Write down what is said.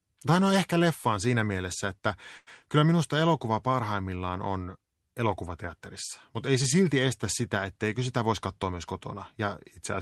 tai no ehkä leffaan siinä mielessä, että kyllä minusta elokuva parhaimmillaan on elokuvateatterissa. Mutta ei se silti estä sitä, etteikö sitä voisi katsoa myös kotona. Ja itse